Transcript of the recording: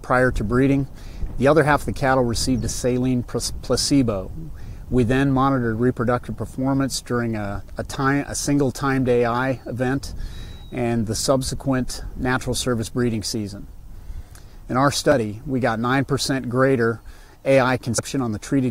prior to breeding. The other half of the cattle received a saline placebo. We then monitored reproductive performance during a, a, time, a single timed AI event and the subsequent natural service breeding season. In our study, we got 9% greater AI conception on the treated